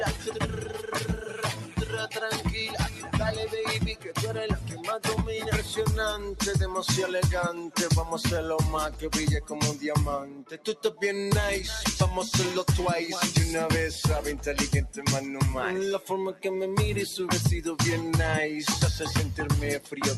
tranquila, dale baby, que tú eres la que más domina elegante, vamos a lo más que brille como un diamante. Tú estás bien nice, vamos a hacerlo twice. Y una vez sabe inteligente, más no más. La forma que me y su vestido bien nice. hace sentirme frío